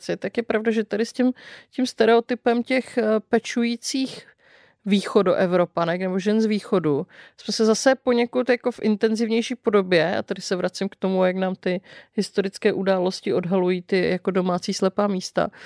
tak je pravda, že tady s tím, tím stereotypem těch eh, pečujících východoevropanek nebo žen z východu, jsme se zase poněkud jako v intenzivnější podobě, a tady se vracím k tomu, jak nám ty historické události odhalují ty jako domácí slepá místa,